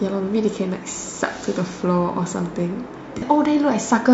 ya err maybe they can like stuck to the floor or something then oh they all look at sucker